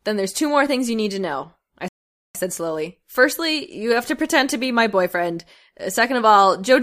Then there's two more things you need to know, I said slowly. Firstly, you have to pretend to be my boyfriend. Uh, second of all, Joe